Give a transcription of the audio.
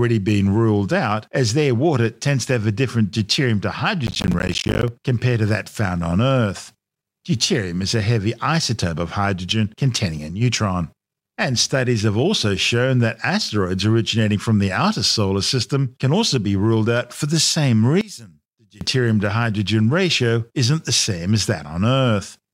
already been ruled out, as their water tends to have a different deuterium to hydrogen ratio compared to that found on Earth. Deuterium is a heavy isotope of hydrogen containing a neutron. And studies have also shown that asteroids originating from the outer solar system can also be ruled out for the same reason. The deuterium to hydrogen ratio isn't the same as that on Earth.